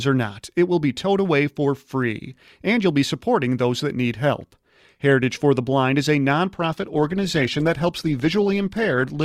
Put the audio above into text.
or not, it will be towed away for free, and you'll be supporting those that need help. Heritage for the Blind is a nonprofit organization that helps the visually impaired live